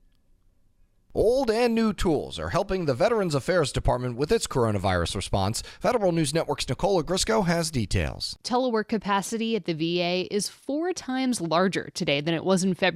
Old and new tools are helping the Veterans Affairs Department with its coronavirus response. Federal News Network's Nicole Ogrysko has details. Telework capacity at the VA is four times larger today than it was in